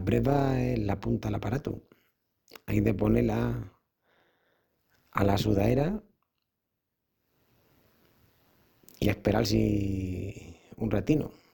breva es la punta l’aparatu. Ai de poné-la ala sudaera i asperal-si un ratinu